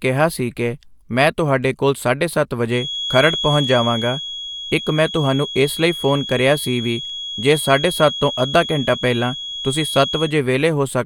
ਕਿਹਾ ਸੀ ਕਿ, ਮੈਂ ਤੁਹਾਡੇ ਕੋਲ ਸਾਢੇ ਸੱਤ ਵਜੇ ਖਰੜ ਪਹੁੰਚ ਜਾਵਾਂਗਾ। ਇੱਕ ਮੈਂ ਤੁਹਾਨੂੰ ਇਸ ਲਈ ਫ਼ੋਨ ਕਰਿਆ ਸੀ ਵੀ ਜੇ ਸਾਢੇ ਸੱਤ ਤੋਂ ਅੱਧਾ ਘੰਟਾ ਪਹਿਲਾਂ ਤੁਸੀਂ ਸੱਤ ਵਜੇ ਵਿਹਲੇ ਹੋ